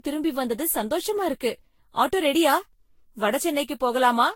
திரும்பி வந்தது சந்தோஷமா இருக்கு. ஆட்டோ ரெடியா? வட சென்னைக்குப் போகலாமா?